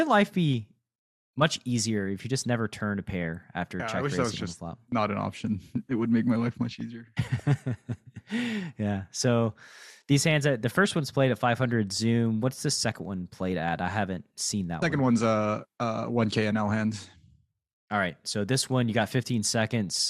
life be much easier if you just never turn a pair after yeah, check I wish raising that was just flop. Not an option. It would make my life much easier. yeah. So these hands, at, uh, the first one's played at 500 zoom. What's the second one played at? I haven't seen that. Second one. one's a uh, 1K uh, NL hands. All right. So this one, you got 15 seconds